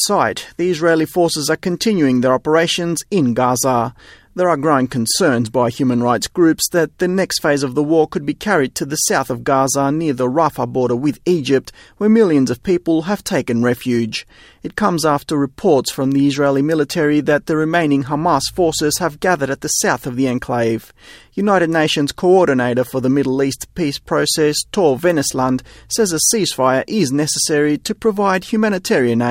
sight, the Israeli forces are continuing their operations in Gaza. There are growing concerns by human rights groups that the next phase of the war could be carried to the south of Gaza near the Rafah border with Egypt, where millions of people have taken refuge. It comes after reports from the Israeli military that the remaining Hamas forces have gathered at the south of the enclave. United Nations coordinator for the Middle East peace process, Tor Wennesland, says a ceasefire is necessary to provide humanitarian